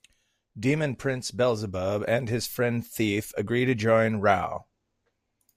Demon prince Beelzebub and his friend Thief agree to join Rao.